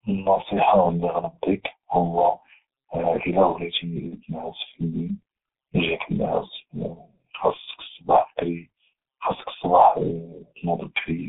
النصيحة اللي غنعطيك هو الى بغيتي تنعس في الليل اجيك النعاس خاصك الصباح تنوض بكري